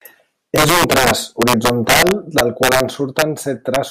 És un traç horitzontal del qual en surten set traços